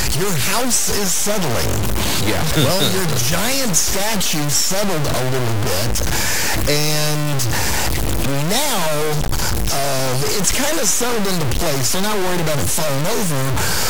your house is settling. Yeah. well, your giant statue settled a little bit, and now of it's kind of settled into place. They're not worried about it falling over,